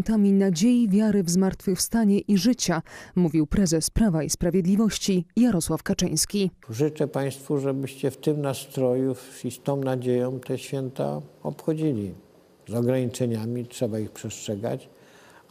świętami nadziei, wiary w zmartwychwstanie i życia, mówił prezes Prawa i Sprawiedliwości Jarosław Kaczyński. Życzę Państwu, żebyście w tym nastroju i z tą nadzieją te święta obchodzili. Z ograniczeniami trzeba ich przestrzegać,